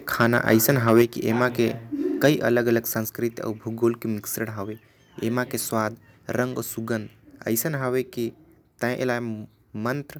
खाना के रंग अउ सुगन्ध तोके मंत्र